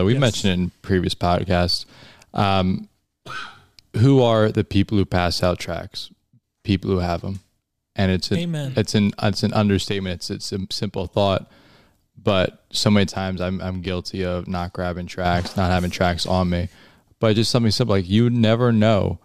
We yes. mentioned it in previous podcasts. Um, who are the people who pass out tracks? People who have them, and it's an, Amen. it's an it's an understatement. It's it's a simple thought, but so many times I'm I'm guilty of not grabbing tracks, not having tracks on me, but just something simple like you never know